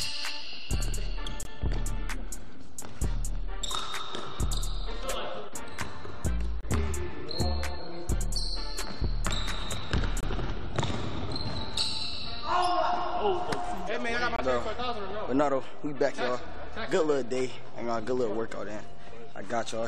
bro. we back, y'all. Good little day. I got a good little workout in. I got y'all